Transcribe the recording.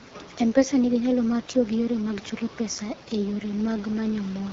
M-Pesa nigi nyalo mar tiyo gi yore mag chulo pesa e yore mag manyo mor.